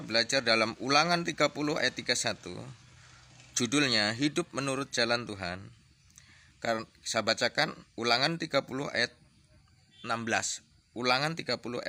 belajar dalam Ulangan 30 ayat 31. Judulnya Hidup menurut jalan Tuhan. Saya bacakan Ulangan 30 ayat 16. Ulangan 30 ayat